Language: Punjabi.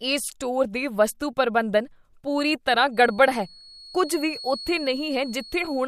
ਇਸ ਸਟੋਰ ਦੇ ਵਸਤੂ ਪ੍ਰਬੰਧਨ ਪੂਰੀ ਤਰ੍ਹਾਂ ਗੜਬੜ ਹੈ। ਕੁੱਝ ਵੀ ਉੱਥੇ ਨਹੀਂ ਹੈ ਜਿੱਥੇ ਹੋਣਾ